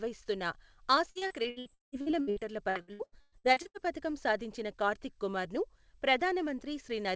నిర్వహిస్తున్న ఆసియా క్రీడల పది వేల మీటర్ల పరుగులో రజత పతకం సాధించిన కార్తీక్ కుమార్ను ప్రధానమంత్రి శ్రీ